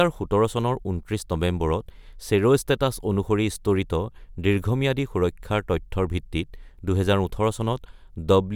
২০১৭ চনৰ ২৯ নৱেম্বৰত চেৰ’ষ্টেটাছ অনুসৰি স্তৰিত দীৰ্ঘম্যাদী সুৰক্ষাৰ তথ্যৰ ভিত্তিত ২০১৮ চনত ডব্লিউ